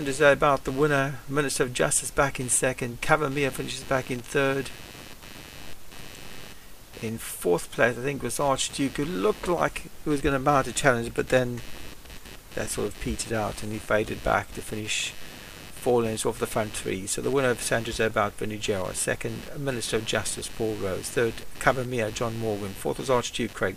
Sanders about the winner. Minister of Justice back in second. Kavamir finishes back in third. In fourth place, I think, was Archduke, who looked like he was going to mount a challenge, but then that sort of petered out and he faded back to finish four lengths off the front three. So the winner of San Jose Bout Vinnie Gerard, second Minister of Justice Paul Rhodes, third Cabamia John Morgan, fourth was Archduke Craig